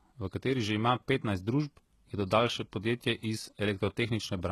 v kateri že ima petnajst družb, je dodal še podjetje iz elektrotehnične